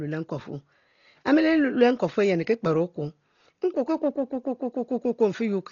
le mkuofu, amili lue lue le nku fu nri ki kpere okuo nkuo kuo ki kuo mfi yuke